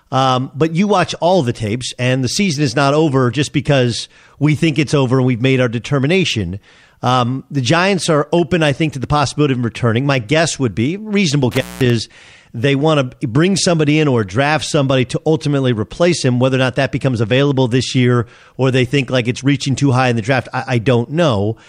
Right. Um, but you watch all the tapes, and the season is not over just because we think it's over and we've made our determination. Um, the Giants are open, I think, to the possibility of returning. My guess would be reasonable is they want to bring somebody in or draft somebody to ultimately replace him. Whether or not that becomes available this year, or they think like it's reaching too high in the draft, I, I don't know.